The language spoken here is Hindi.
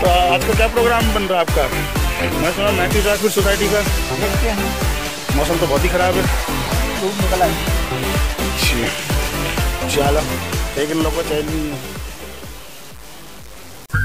तो आज का क्या प्रोग्राम बन रहा है आपका मैं सुना मैटी ट्रांसपोर्ट सोसाइटी का मौसम तो बहुत ही ख़राब है धूप निकला जाला लेकिन लोग नहीं है